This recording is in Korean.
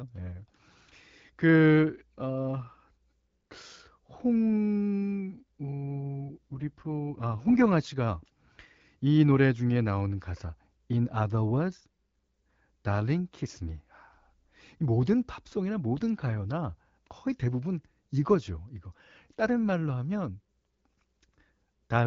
예. 그, 어, 홍, 어, 우리 프로, 아, 홍경아 씨가 이 노래 중에 나오는 가사, In other words, darling kiss me. 아, 모든 팝송이나 모든 가요나 거의 대부분 이거죠, 이거. 다른 말로 하면,